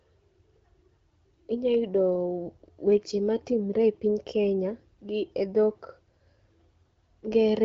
inya yudo weche matimre e piny Kenya gi e dhok ngere